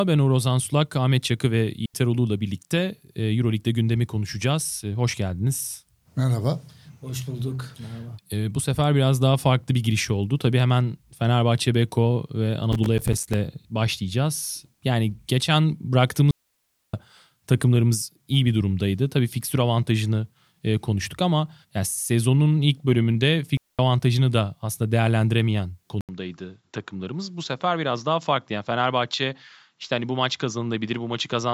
Ben Uğur Ozan Sulak, Ahmet Çakı ve Yiğit Erolu'yla birlikte e, Euroleague'de gündemi konuşacağız. E, hoş geldiniz. Merhaba. Hoş bulduk. Merhaba. E, bu sefer biraz daha farklı bir giriş oldu. Tabii hemen Fenerbahçe, Beko ve Anadolu Efes'le başlayacağız. Yani geçen bıraktığımız da takımlarımız iyi bir durumdaydı. Tabii fikstür avantajını e, konuştuk ama yani sezonun ilk bölümünde fiksür avantajını da aslında değerlendiremeyen konumdaydı takımlarımız. Bu sefer biraz daha farklı. Yani Fenerbahçe işte hani bu maç kazanılabilir, bu maçı kazansak